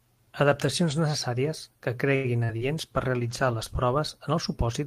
Adaptacions necessàries que creguin adients per realitzar les proves en el supòsit